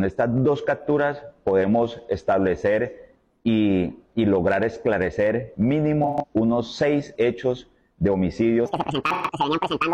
estas dos capturas podemos establecer y, y lograr esclarecer mínimo unos seis hechos de homicidios que se presentaron, que se venían presentando